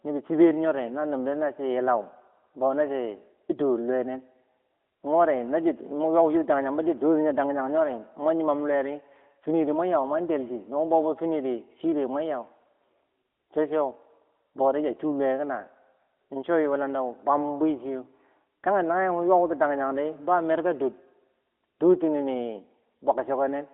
Nyobi chiber nyode, na chi yilau, bo nachi do luwenen, wori na yuwau chiti yo danchandi, bo chi do yo danchanyori, ki kalkuma mun yimom luwei ri finiri mon yau man delchi no mo bou bo finiri chire mwan yau yilau, so so bochiyah sum luweh tiki nah, inso yulandobwam buchiyeh, kage nage no mun yweu tiri bo a mer ka dor doti bwang cheko nen,